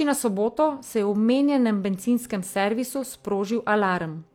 na soboto se je v omenjenem bencinskem servisu sprožil alarm.